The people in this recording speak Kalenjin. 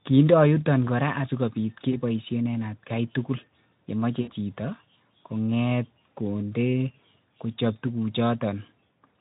kindoo yuton koraa asigobiit keboishen en atkaai tugul yemoche chitoo kongeet kondee kochob tuguk choton